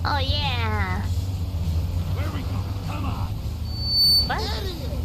Oh yeah. Where we go? Come on. What?